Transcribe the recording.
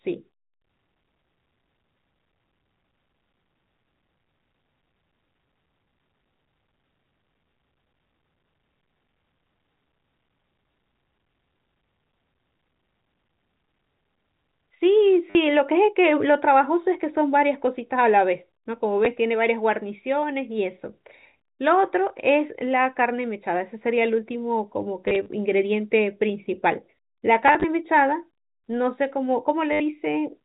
sí. Sí, sí, lo que es es que lo trabajoso es que son varias cositas a la vez, ¿no? Como ves, tiene varias guarniciones y eso. Lo otro es la carne mechada. Ese sería el último como que ingrediente principal. La carne mechada, no sé cómo, cómo le dicen